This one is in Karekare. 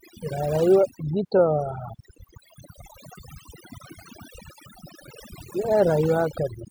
rara ra yuwa gitta muen rayuwa kanni